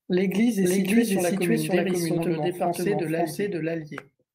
L'église est située sur la commune d'Hérisson, département français de l'Allier.